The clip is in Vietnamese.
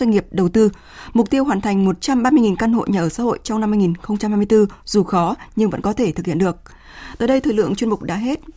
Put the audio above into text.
doanh nghiệp đầu tư. Mục tiêu hoàn thành 130.000 căn hộ nhà ở xã hội trong năm 2024 dù khó nhưng vẫn có thể thực hiện được. Tới đây thời lượng chuyên mục đã hết.